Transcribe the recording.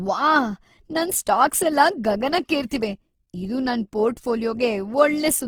ವಾಹ್, ನನ್ ಸ್ಟಾಕ್ಸೆಲ್ಲ ಗಗನಕ್ಕೇರ್ತಿವೆ! ಇದು ನನ್ ಪೋರ್ಟ್‌ಫೋಲಿಯೊಗೆ ಒಳ್ಳೆ ಸುದ್ದಿ.